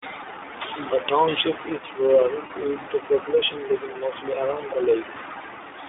The township is rural with the population living mostly around the lakes.